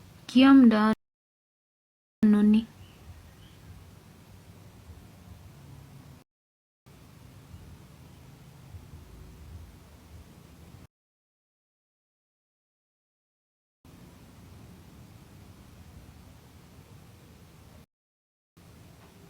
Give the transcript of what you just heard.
Kiamdoi ano ni